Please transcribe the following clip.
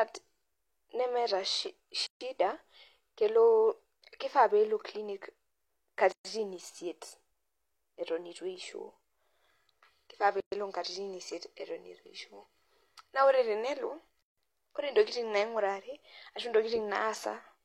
nemeeta [cs[shida kifaa pee elo klinik katitin isiet eton eitu eisho keifaa peelo katitin isit eton euti eisho naa tenelo ore intokiting` naingurari ashuu intokiting` naasa